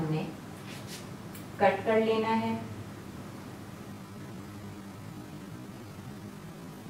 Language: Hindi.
हमने कट कर लेना है